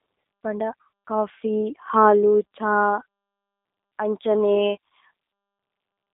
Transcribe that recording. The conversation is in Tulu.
പന്ദ। ചോഫ്ഫീ, ഹലു, ഛ, അന്ഛനേ,